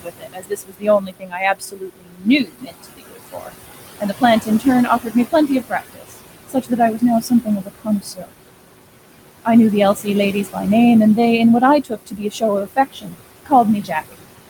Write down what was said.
with it, as this was the only thing I absolutely knew mint to be good for, and the plant in turn offered me plenty of practice, such that I was now something of a connoisseur. I knew the LC ladies by name, and they, in what I took to be a show of affection, called me Jack